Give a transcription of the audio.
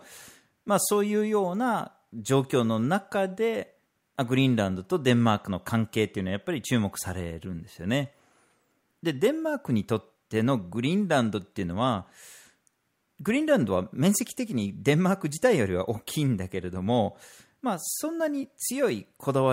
まあ、そういうような状況の中でグリーンランドとデンマークの関係っていうのはやっぱり注目されるんですよね。でデンマークにとってのグリーンランドっていうのはグリーンランドは面積的にデンマーク自体よりは大きいんだけれども、まあ、そんなに強いこだわ